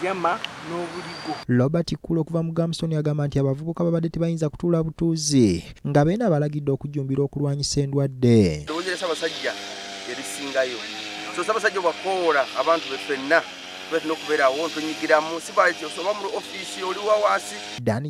n'obuligo robert kulo okuva mu gamusoni agamba nti abavubuka babadde tebayinza kutuula butuuzi nga beena abalagidde okujjumbira okulwanyisa endwadde ndowozeresa abasajja erisingayo so sabasajja bakoola abantu befenna dani